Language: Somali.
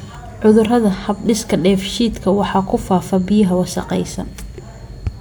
Cudurada hab-dhiska dheefshiidka waxa ku faafa biyaha wasakhaysan.